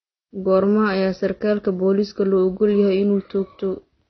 Goorma ayaa sarkaalka booliiska loo ogol yahay inuu toogto?